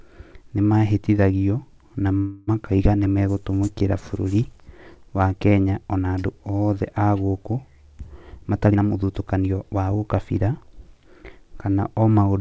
Nĩmehĩtithagio na makauga nĩmegũtũmĩkĩra bũrũri wa Kenya ona andũ oothe a gũkũ, matarĩ ya mũthutũkanio wa ũkabira, kana o maũndũ